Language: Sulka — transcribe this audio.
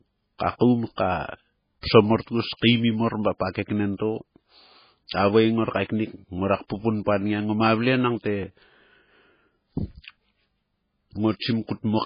ka koum ka psom mor tkus keimim mor ma pa keknen to kta vei ngor kaenik, ngruak pupunpa ngia ngo ma vle nangte ngotsim kut mo